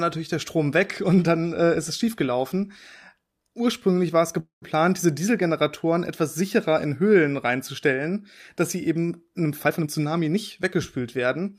natürlich der Strom weg und dann äh, ist es schiefgelaufen. Ursprünglich war es geplant, diese Dieselgeneratoren etwas sicherer in Höhlen reinzustellen, dass sie eben im Fall von einem Tsunami nicht weggespült werden.